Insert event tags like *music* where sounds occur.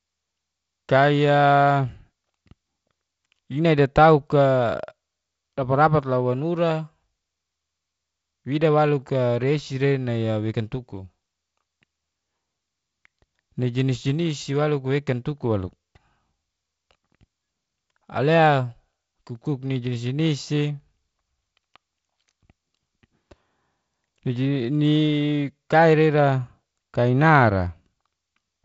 kai a ine datauk a rapat rapat lau wanura wida waluk rei esi re nai a wekan tuku. ni jenis jenis si waluk wekan tuku waluk. alea ku kuk ni jenis jenis si. *hesitation* ni kaira ra ira kai nar ra,